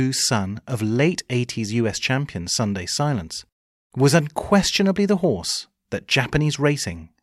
son of late 80s US champion Sunday Silence, was unquestionably the horse that Japanese racing